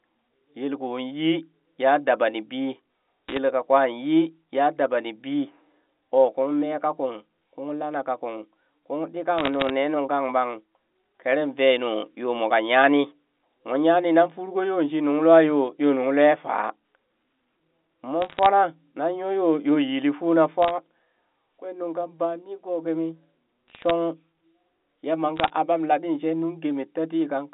yel koo yi ya dabani bii, yelka kwan yi ya dabani bii, oo kung mee ka kakung kung lana ka kung kung ɗi kan nung ne nungkan ɓang, keren vee nuu yoo moka nyani, mon nyani nan furkoo yoo shi nung lue yoo yoo nunglue fa mon fona nan yo yoo yili fuuna fa kwee nungkan baa nigoo kimii shon yamba ka aɓam laɗii shee nunggee mee tatii kan